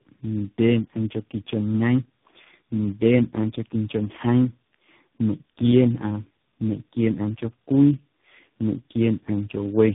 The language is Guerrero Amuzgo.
ndyeenꞌaaⁿnchonquincho ñeeⁿ, ndyeenꞌaaⁿnchonquincho ñjeeⁿ, ñequieenꞌaaⁿ, ñequieenꞌaaⁿncho cwii, ñequieenꞌaaⁿncho we,